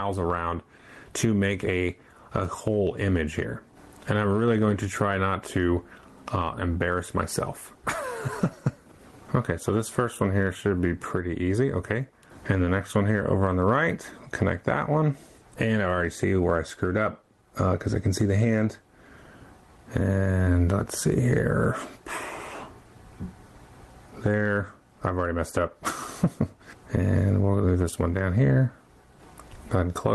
around to make a, a whole image here and I'm really going to try not to uh, embarrass myself. okay, so this first one here should be pretty easy, okay? And the next one here over on the right, connect that one. And I already see where I screwed up because uh, I can see the hand. And let's see here. There, I've already messed up. and we'll do this one down here. Go ahead and close